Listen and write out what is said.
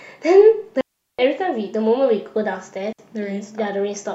then the every time we the moment we go downstairs eh ya the rain stop